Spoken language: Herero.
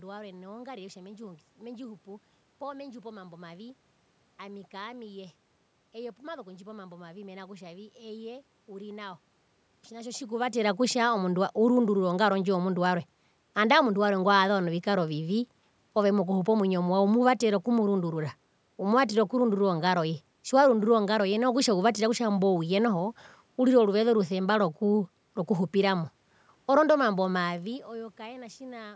warwe mendjihumbu poo mendjipe omambo mavi ami kaamiye eye opumazu okundjipa mambo mavi mena rokutjavi eye uri nao, otjina tjo tjikuvatera kutja omundu warwe orundurure ongaro ndjo yomundu warwe andae omundu arwe ngwavazewa novikaro vivi ove mokuhupa omwinyo muwa umuvatera okumurundurura umuvatera okurunbdurura ongaroye tjiwarundurura ongaroye noho okutja uvatera kutja imbouye noho urire oruveze orusemba roku rokuhupiramo orondu omambo mavi owo kaena tjina